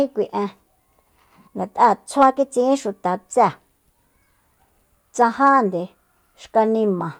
kui en ngat'a tsjua kitsi'in xuta tsée tsajánde xkanima